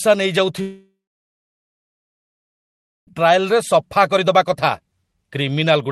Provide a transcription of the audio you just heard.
ନେଇଯାଉଥିବା ଟ୍ରାଏଲ୍‌ରେ ସଫା କରିଦବା କଥା । କ୍ରିମିନାଲ୍‌ଗୁଡ଼ାକ